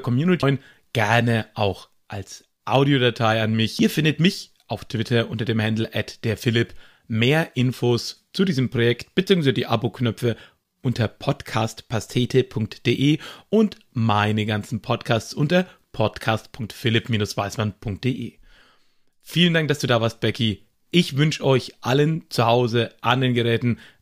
Community-Einreichungen freuen. Gerne auch als Audiodatei an mich. Ihr findet mich auf Twitter unter dem Handle at der Philipp. Mehr Infos zu diesem Projekt bzw. die Abo-Knöpfe unter podcastpastete.de und meine ganzen Podcasts unter podcastphilipp weißmannde Vielen Dank, dass du da warst, Becky. Ich wünsche euch allen zu Hause an den Geräten